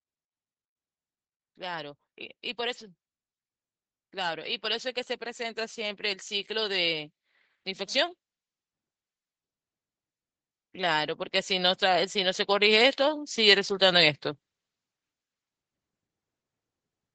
Claro. Y, y por eso. Claro, y por eso es que se presenta siempre el ciclo de, de infección. Claro, porque si no, tra- si no se corrige esto, sigue resultando en esto.